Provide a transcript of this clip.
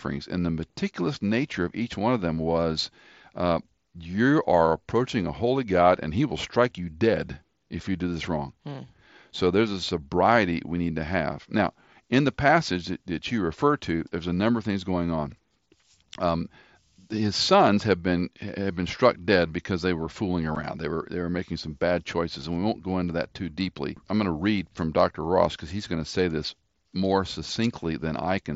offerings, and the meticulous nature of each one of them was. Uh, you are approaching a holy God, and He will strike you dead if you do this wrong. Hmm. So there's a sobriety we need to have. Now, in the passage that, that you refer to, there's a number of things going on. Um, his sons have been have been struck dead because they were fooling around. They were they were making some bad choices, and we won't go into that too deeply. I'm going to read from Dr. Ross because he's going to say this more succinctly than I can